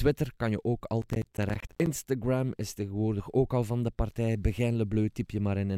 Twitter kan je ook altijd terecht. Instagram is tegenwoordig ook al van de partij. Begin Le typ je maar in en